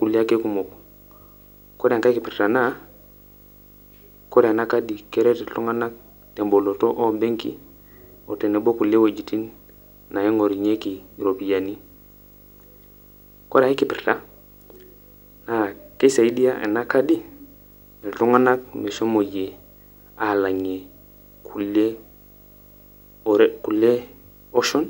okulie akekumok. Ore enkae kipirta naa ore ena kadi naa keret iltunganak temboloto ombenkii otenebo kulie wuejitin kumok naingorunyieki iropiyiani,